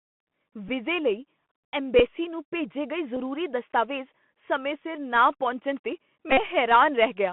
ਵੀਜ਼ੇ ਲਈ ਐਂਮਬੈਸੀ ਨੂੰ ਭੇਜੇ ਗਏ ਜ਼ਰੂਰੀ ਦਸਤਾਵੇਜ਼ ਸਮੇਂ ਸਿਰ ਨਾ ਪਹੁੰਚਣ 'ਤੇ ਮੈਂ ਹੈਰਾਨ ਰਹਿ ਗਿਆ।